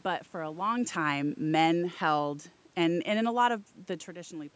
but for a long time, men held and and in a lot of the traditionally